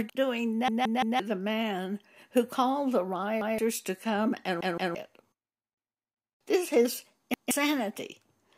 doing nothing to the man who called the rioters to come and riot. This is insanity.